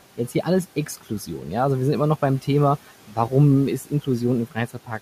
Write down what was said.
jetzt hier alles Exklusion, ja. Also wir sind immer noch beim Thema, warum ist Inklusion in Freizeitparks